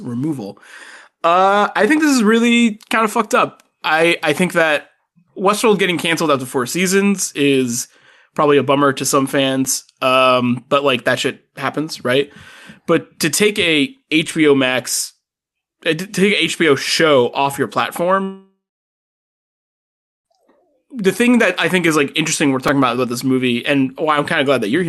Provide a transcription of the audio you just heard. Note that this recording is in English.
removal. Uh, I think this is really kind of fucked up. I, I think that Westworld getting canceled after four seasons is probably a bummer to some fans. Um, but like that shit happens, right? But to take a HBO Max, uh, to take a HBO show off your platform the thing that I think is like interesting. We're talking about about this movie, and why oh, I'm kind of glad that you're